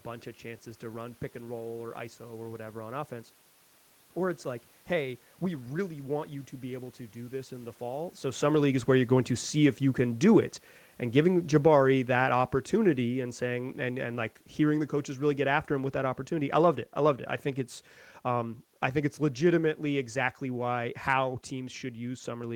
bunch of chances to run pick and roll or ISO or whatever on offense. Or it's like, hey, we really want you to be able to do this in the fall. So Summer League is where you're going to see if you can do it and giving Jabari that opportunity and saying and and like hearing the coaches really get after him with that opportunity. I loved it. I loved it. I think it's um, I think it's legitimately exactly why how teams should use summer